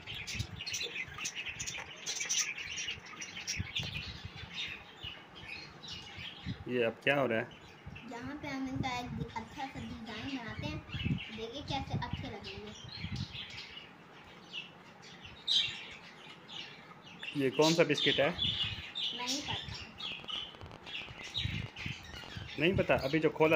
ये अब क्या हो रहा है यहाँ पे हम इनका एक अच्छा सा डिज़ाइन बनाते हैं देखिए कैसे अच्छे लगेंगे ये कौन सा बिस्किट है नहीं पता अभी जो खोला